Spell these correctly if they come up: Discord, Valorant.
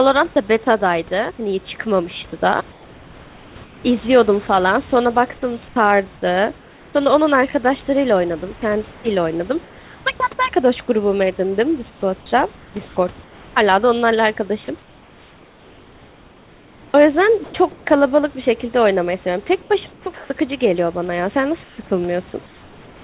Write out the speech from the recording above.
Valorant da beta'daydı. Hani çıkmamıştı da. İzliyordum falan. Sonra baktım sardı. Sonra onun arkadaşlarıyla oynadım. Kendisiyle oynadım. Sonra kendi arkadaş grubumu edindim Discord'da. Discord. Hala da onlarla arkadaşım. O yüzden çok kalabalık bir şekilde oynamayı seviyorum. Tek başıma çok sıkıcı geliyor bana ya. Sen nasıl sıkılmıyorsun?